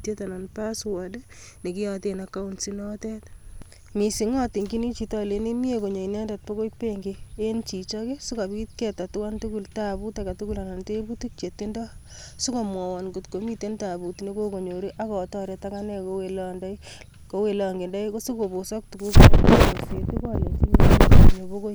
anan password nekiyooten akoun inotet. Missing atingyiini chito olenyiini, mie komye inendet boko benkii en chichok, sikobiit ketatuan taabut anan tebutiik chetindoi sikomwowon kot komiten taabut nekokonyoor, akotoret akane kou elongendee. Kosiikobosok ngalekab chorset alenyiini konyoon bokoi